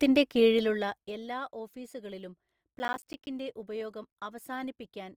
കീഴിലുള്ള എല്ലാ ഓഫീസുകളിലും പ്ലാസ്റ്റിക്കിൻ്റെ ഉപയോഗം അവസാനിപ്പിക്കാൻ